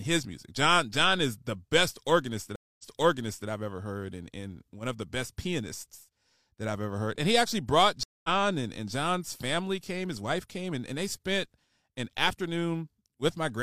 his music. John John is the best organist that I've ever heard and, and one of the best pianists that I've ever heard. And he actually brought John, and, and John's family came, his wife came, and, and they spent an afternoon with my